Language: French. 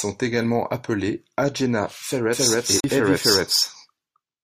sont également appelés Agena ferrets et ferrets.